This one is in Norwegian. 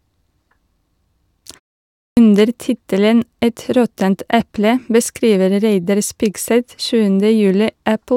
Under tittelen «Et råttent eple » beskriver Reidar Spigseth 7. juli Apples